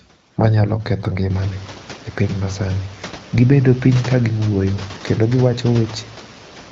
manyalo ketho ngimane e piny masani. Gibedo piny kagiwuoyo kendo giwacho weche